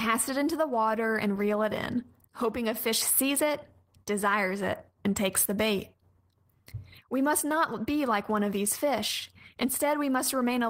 cast it into the water and reel it in, hoping a fish sees it, desires it, and takes the bait. We must not be like one of these fish. Instead, we must remain